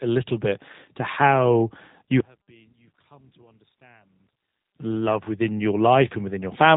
a little bit to how you have been, you've come to understand love within your life and within your family